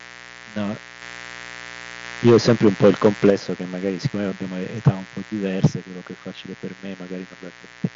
No. Io ho sempre un po' il complesso che magari siccome abbiamo età un po' diverse, quello che è facile per me magari non lo è per te.